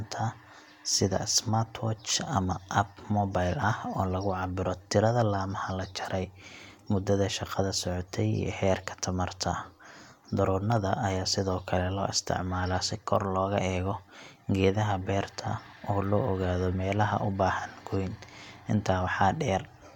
sida smartwatch ama app mobile ah oo lagu cabbiro tirada laamaha la jaray, muddada shaqada socotay, iyo heerka tamarta. Dronnada ayaa sidoo kale loo isticmaalaa si kor looga eego geedaha beerta oo loo ogaado meelaha u baahan goyn. Intaa waxaa dheer,